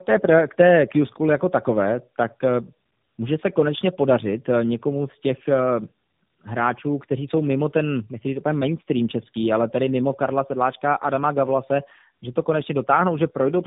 té, k té Q-School jako takové, tak eh, Může se konečně podařit eh, někomu z těch eh, hráčů, kteří jsou mimo ten, nechci říct úplně mainstream český, ale tedy mimo Karla Sedláčka a Adama Gavlase, že to konečně dotáhnou, že projdou